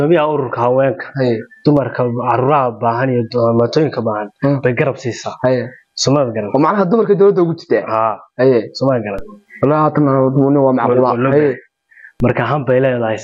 gudoomiyaha ururka haweenka dumarka caruuraha baahan iyo domatooyinka baahan hmm. bay garab siisaa soomaa garan oo macnaha dumarka dowladda ugu jirtaa soomaa garan marka hambay leedahay